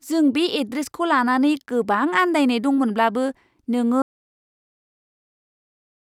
जों बे एड्रेसखौ लानानै गोबां आन्दायनाय दंमोनब्लाबो, नोङो